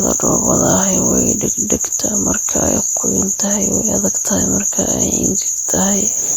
carrada dhoobada ahi way dhegtaagtaa marka ay qoyan tahay way adag tahay marka ay engegan tahay.